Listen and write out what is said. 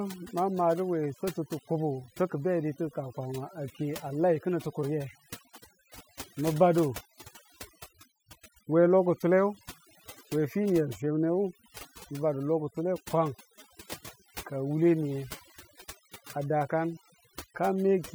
ma maduwe swatuttu kobu ti̱ ki̱bedituwe ka kwama a ke a lai ki̱nin tukuriye, mi badu we lo kutuleyu we fi niya sweminewo nibadu we lo kutule kwan ka wule niye a dakan kama